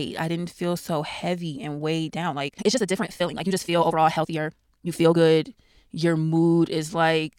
I didn't feel so heavy and weighed down. Like it's just a different feeling. Like you just feel overall healthier. You feel good. Your mood is like